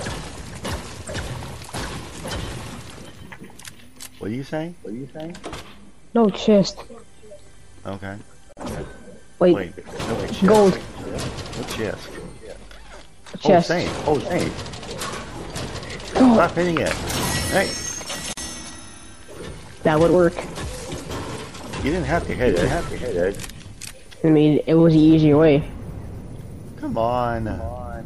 What are you saying? What are you saying? No chest. Okay. Wait. Wait. No, chest. Gold. What's a chest? chest. Oh, same. Oh, same. Stop hitting it. Hey. That would work. You didn't have to hit it. You didn't have to hit it. I mean, it was the easier way. Come on. Come on.